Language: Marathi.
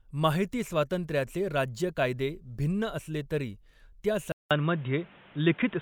माहितीस्वातंत्र्याचे राज्य कायदे भिन्न असले तरी, त्या सर्वांमध्ये लिखित